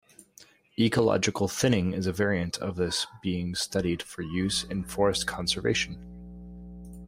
Ecological thinning is a variant of this being studied for use in forest conservation.